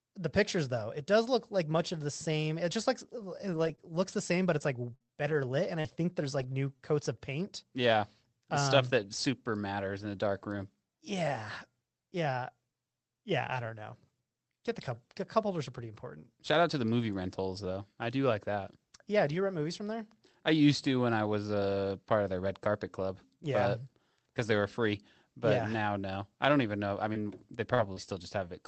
the pictures though, it does look like much of the same. It just looks it like looks the same, but it's like better lit, and I think there's like new coats of paint. Yeah, um, stuff that super matters in a dark room. Yeah, yeah, yeah. I don't know. Get the cup. Cup holders are pretty important. Shout out to the movie rentals though. I do like that. Yeah. Do you rent movies from there? I used to when I was a uh, part of the red carpet club. Yeah. Because they were free. But yeah. now, no. I don't even know. I mean, they probably still just have it